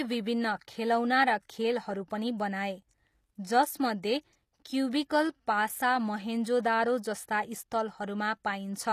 विभिन्न खेलौना र खेलहरू पनि बनाए, जसमध्ये क्युबिकल पासा मोहेन्जोदारो जस्ता स्थलहरूमा पाइन्छ।